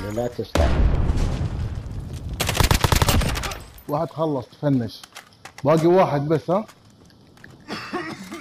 لا تستعجلوا واحد خلص تفنش باقي واحد بس ها